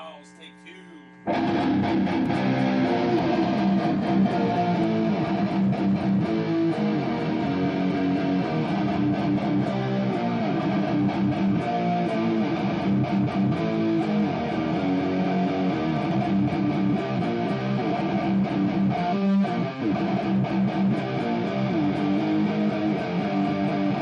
Miles, take two.